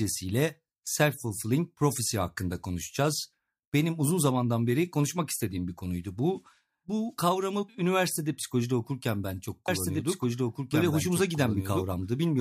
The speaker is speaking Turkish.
İngilizcesiyle self-fulfilling prophecy hakkında konuşacağız. Benim uzun zamandan beri konuşmak istediğim bir konuydu bu. Bu kavramı üniversitede psikolojide okurken ben çok kullanıyorduk. Böyle hoşumuza giden bir kavramdı. Bilmiyorum